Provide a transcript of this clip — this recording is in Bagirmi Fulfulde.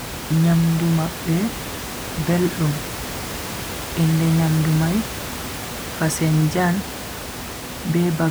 Nyamdu mabbe beldum, inde nyamdu mai fasenjan, be